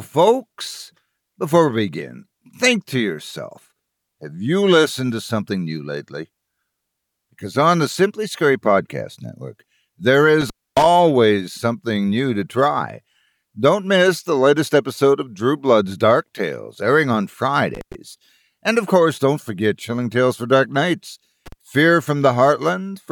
folks. Before we begin, think to yourself have you listened to something new lately? Because on the Simply Scary Podcast Network, there is always something new to try. Don't miss the latest episode of Drew Blood's Dark Tales, airing on Fridays. And of course, don't forget Chilling Tales for Dark Nights, Fear from the Heartland